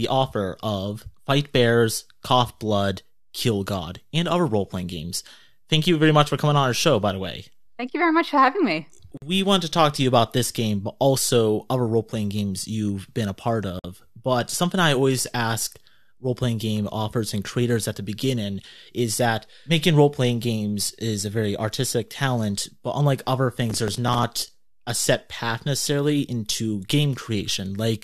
the author of Fight Bears, Cough Blood, Kill God, and other role playing games. Thank you very much for coming on our show, by the way. Thank you very much for having me. We want to talk to you about this game, but also other role playing games you've been a part of. But something I always ask role playing game offers and creators at the beginning is that making role playing games is a very artistic talent, but unlike other things, there's not a set path necessarily into game creation. Like